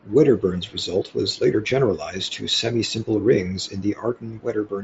Wedderburn's result was later generalized to semisimple rings in the Artin-Wedderburn